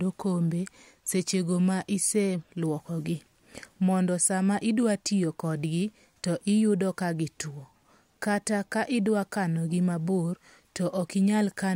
okombe seche go ma ise lwoko gi. Mondo sama idwa tiyo kodgi to iyudo ka gitwo. Kata ka idwa kanogi mabor, to ok inyal